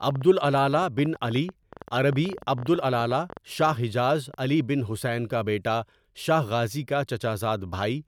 عبد الالہ بن علی عربی عبد الإلہ شاہ حجاز علی بن حسین کا بیٹا شاہ غازی کا چچا زاد بھائی